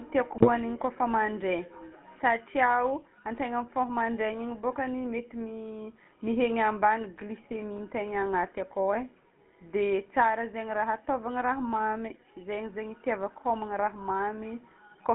tiako hohanigny kofa mandraigny satria antegna mifoha amy mandraigny igny bokany mety mi- mihena ambany ny glycémie-n'ny tegna agnaty ko e. Dia tsara zagny raha ataovana raha mamy. Zegny zegny itiavako homagna raha mamy